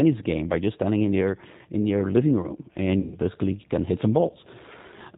tennis game by just standing in your in your living room, and basically can hit some balls.